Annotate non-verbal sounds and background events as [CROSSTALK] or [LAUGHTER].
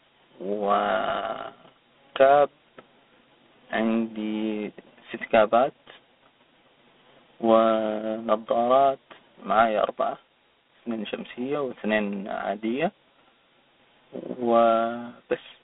و [HESITATION] كاب؟ عندي ست كابات، ونظارات معاي اربعة، اثنين شمسية واثنين عادية. وبس.